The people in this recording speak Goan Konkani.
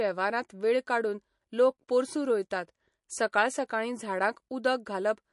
वेवारांत वेळ काडून लोक पोरसूं रोयतात सकाळ सकाळीं झाडांक उदक घालप